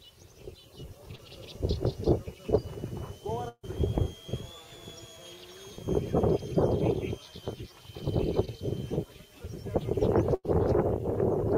Dá o